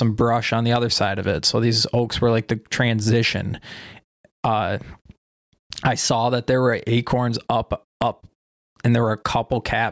some brush on the other side of it so these oaks were like the transition uh i saw that there were acorns up up and there were a couple caps